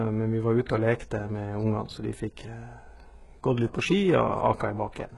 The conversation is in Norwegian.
Men vi var ute og lekte med ungene så de fikk gått litt på ski og akt i bakken.